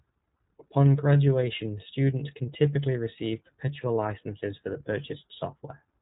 Upon graduation, students can typically receive perpetual licenses for the purchased software.